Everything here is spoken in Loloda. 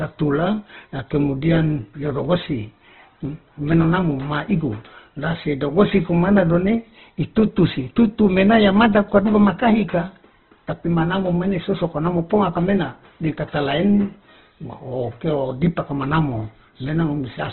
katula kemudian yodogosi men o namo ma igu dasi dogosi komana done itutusi tutu mena ya madaka doka makahika tapi mana ma namo mane sosoka namo pongaka mena de kata laeng o kia dipaka ma namo mena ngomi misiaso